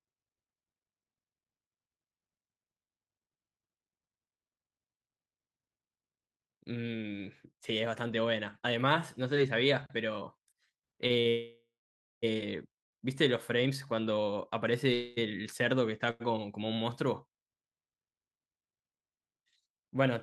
Mm, sí, es bastante buena. Además, no sé si sabías, pero eh, ¿viste los frames cuando aparece el cerdo que está con- como un monstruo? Bueno,